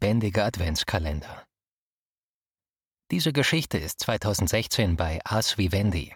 lebendige Adventskalender. Diese Geschichte ist 2016 bei As Vivendi